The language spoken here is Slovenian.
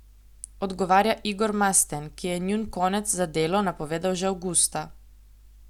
Odgovarja Igor Masten, ki je njun konec za Delo napovedal že avgusta.